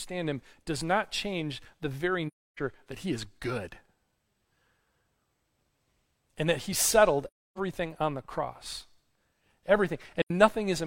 understand him, does not change the very nature that he is good and that he settled everything on the cross. Everything. And nothing is